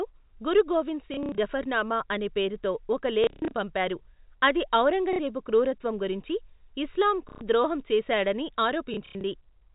గురు గోవింద్ సింగ్ జఫర్నామా అనే పేరుతో ఒక లేఖను పంపారు, అది ఔరంగజేబు క్రూరత్వం గురించి, ఇస్లాంకు ద్రోహం చేశాడని ఆరోపించింది.